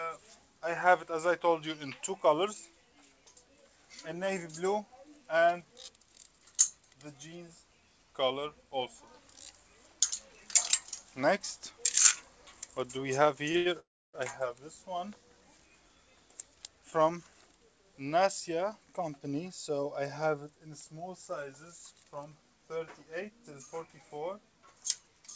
I have it as I told you in two colors a navy blue and the jeans color also next what do we have here I have this one from Nasia company, so I have it in small sizes from 38 till 44.